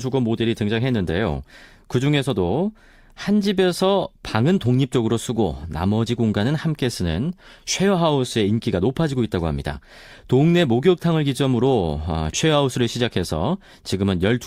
주거 모델이 등장했는데요. 그 중에서도 한 집에서 방은 독립적으로 쓰고 나머지 공간은 함께 쓰는 쉐어하우스의 인기가 높아지고 있다고 합니다. 동네 목욕탕을 기점으로 아, 쉐어하우스를 시작해서 지금은